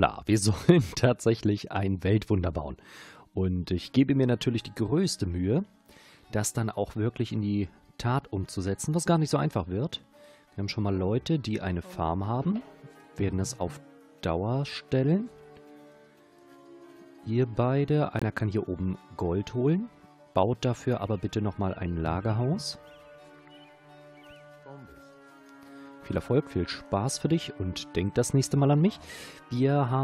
bla, wir sollen tatsächlich ein Weltwunder bauen. Und ich gebe mir natürlich die größte Mühe, das dann auch wirklich in die Tat umzusetzen, was gar nicht so einfach wird. Wir haben schon mal Leute, die eine Farm haben, werden das auf Dauer stellen. Ihr beide, einer kann hier oben Gold holen, baut dafür aber bitte nochmal ein Lagerhaus. Viel Erfolg, viel Spaß für dich und denk das nächste Mal an mich. Wir